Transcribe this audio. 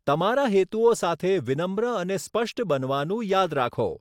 તમારા હેતુઓ સાથે વિનમ્ર અને સ્પષ્ટ બનવાનું યાદ રાખો.